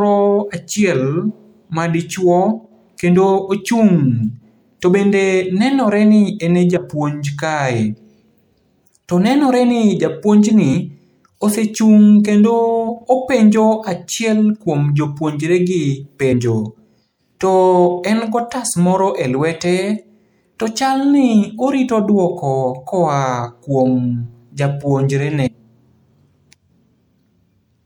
moro achiel madichuo, kendo ochung'. To bende nenoreni ene japuonj kae. To nenoreni japuonjni osechung' kendo openjo achiel kuom jopuonjregi penjo. To en gotas moro e lwete, to chalni orito duoko koa kuom japuonjre ne.